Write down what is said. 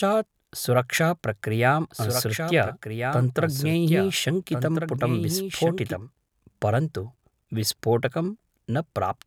पश्चात् सुरक्षाप्रक्रियाम् अनुसृत्य तन्त्रज्ञैः शङ्कितं पुटं विस्फोटितं, परन्तु विस्फोटकं न प्राप्तम्।